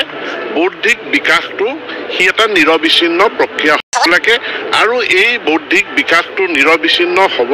বৌদ্ধিক বিকাশটো সি এটা নিৰবিচ্ছিন্ন প্ৰক্ৰিয়া হ'ব লাগে আৰু এই বৌদ্ধিক বিকাশটো নিৰবিচ্ছিন্ন হ'বলৈ